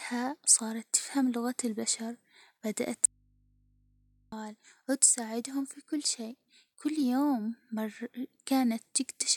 صارت تفهم لغة البشر، بدأت الأطفال وتساعدهم في كل شي ، كل يوم مر كانت تكتشف